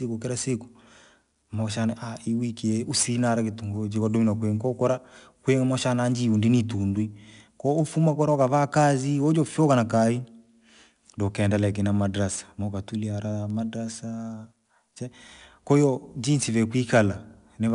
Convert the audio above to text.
siku kira siku. maaushana iwiki usina ala kitongoji iwadome nokwi nkukura, kwi mushana njii ndinitundwi. Koo ufumaa kula ukavaa kazii uje ufyukaa na kayii, ukaendela ki na madrasa mukatulia hara! Madrasaa! Chee kwahiyo jinsi vikuikala, ni